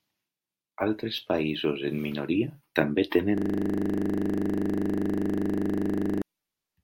Altres països en minoria també tenen